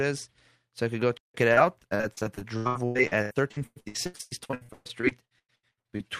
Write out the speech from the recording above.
is. So you could go check it out. it's at the driveway at 1356 East 21st Street between